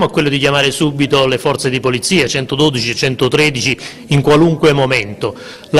è quello di chiamare subito le forze di polizia, 112 e 113 in qualunque momento. La